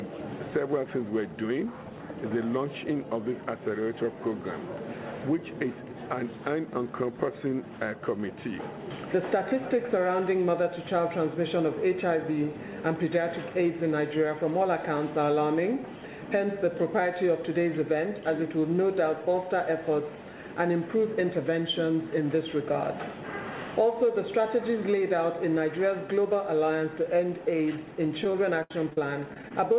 several things we're doing, is the launching of this accelerator program, which is an, an encompassing uh, committee. The statistics surrounding mother to child transmission of HIV and pediatric AIDS in Nigeria from all accounts are alarming, hence the propriety of today's event as it will no doubt bolster efforts and improve interventions in this regard. Also, the strategies laid out in Nigeria's Global Alliance to End AIDS in Children Action Plan are both